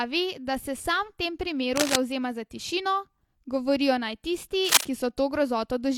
Pravi, da se sam v tem primeru zavzema za tišino, govorijo naj tisti, ki so to grozoto